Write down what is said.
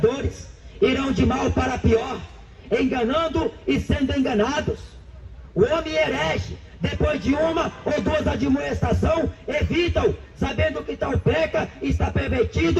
enganadores irão de mal para pior, enganando e sendo enganados. O homem herege, depois de uma ou duas admoestações, evita-o, sabendo que tal peca está pervertido,